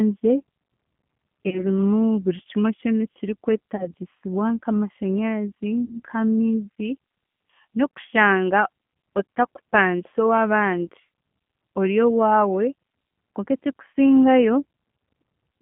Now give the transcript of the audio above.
erimu buri kimwe kyona ekirikwetaagisibwa nk'amashanyarazi, nk'amiizi n'okushanga otakupangisa ow'abandi ori owaawe konka ekikusingayo